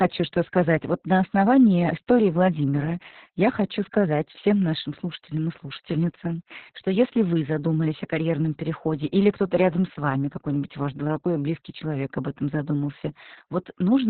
хочу что сказать. Вот на основании истории Владимира я хочу сказать всем нашим слушателям и слушательницам, что если вы задумались о карьерном переходе или кто-то рядом с вами, какой-нибудь ваш дорогой и близкий человек об этом задумался, вот нужно